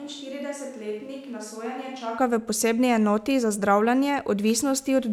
Dvainštiridesetletnik na sojenje čaka v posebni enoti za zdravljenje odvisnosti od